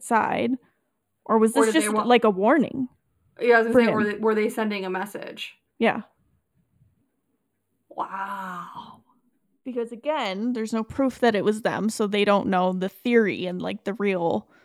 inside, or was this or just wa- like a warning? Yeah, I was gonna say, or were they sending a message? Yeah. Wow because again, there's no proof that it was them, so they don't know the theory and like the real